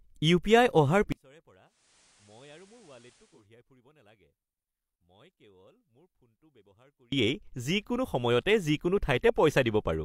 UPI. অহাৰ পিছৰে পৰা মই আৰু মোৰ ৱালেটটো কঢ়িয়াই ফুৰিব নালাগে। মই কেৱল মোৰ ফোনটো ব্যৱহাৰ কৰিয়েই যিকোনো সময়তে যিকোনো ঠাইতে পইচা দিব পাৰোঁ।